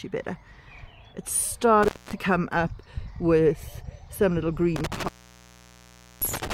you better. It's starting come up with some little green